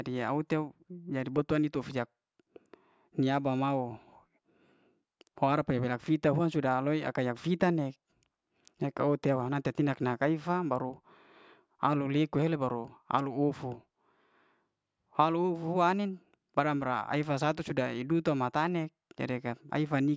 jadi jadi bou'ten utu'fiat nyi'ba mau kuharap fera fita'huan sudah aloy kaya fita'ne nyaka'hote hua nanti ta'tindak nak'kaifa baru alo'liku hele baru alu'ufu, alu'ufu ai'nin baram ae'fa satu sudah e duta ma ta'ne tre'kat ai'fat nikah